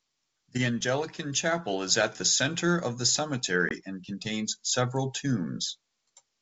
The Anglican Chapel is at the centre of the cemetery, and contains several tombs.